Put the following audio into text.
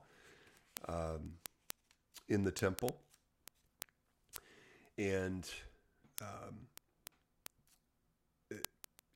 um, in the temple, and um,